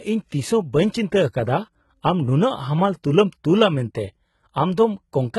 ! ᱤᱧ ᱛᱤᱥ ᱦᱚᱸ ᱵᱟᱹᱧ ᱪᱤᱱᱛᱟᱹ ᱟᱠᱟᱫᱟ ᱟᱢ ᱱᱩᱱᱟᱹᱜ ᱦᱟᱢᱟᱞ ᱛᱩᱞᱟᱹᱢ ᱛᱩᱞᱼᱟ ᱢᱮᱱᱛᱮ, ᱟᱢ ᱫᱚᱢ ᱠᱚᱝᱠᱟ